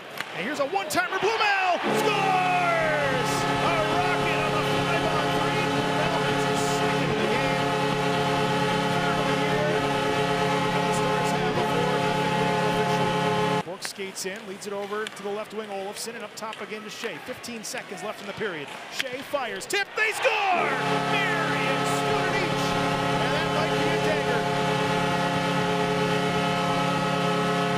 And here's a one-timer. Blumel scores! skates in, leads it over to the left wing, Olafson, and up top again to Shea. 15 seconds left in the period. Shea fires, tip, they score! Marion